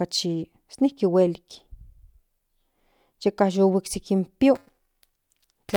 okachi pus nijki huelik yeka yu huiksik in pio tla